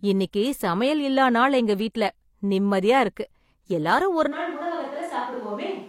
இன்னிக்கு சமையல் இல்லா நாள் எங்க வீட்ல. நிம்மதியா இருக்கு, எல்லாரும் ஒரு நாள் உணவகத்துல சாப்பிடுவோமே!!